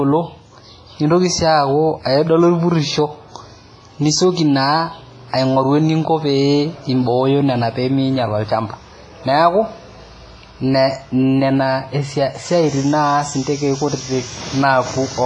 nintoki sii aaku aidolu irpurisho nisieki na ainguraa eningo peimboyo pemeinyel olchamba, neaku ine nena siatin naas ntekei kutitik naapuo